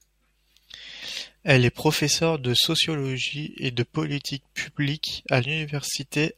Elle est professeure de sociologie et de politique publique à l'université